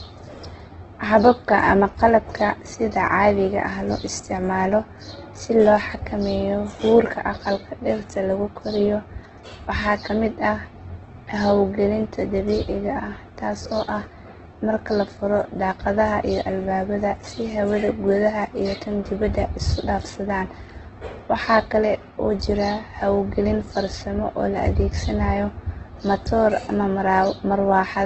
Hababka ama qalabka sida caadiga ah loo isticmaalo si loo xakameeyo huurka aqalka dhirta lagu koriyo waxaa ka mid ah hawo gelinta dabiiciga ah taas oo ah marka la furo daaqadaha iyo albaabada si hawada gudaha iyo tan dibadda isu dhaafsadaan. Waxaa kale oo jira hawo gelin farsamo oo la adeegsanayo matooro ama marawaxado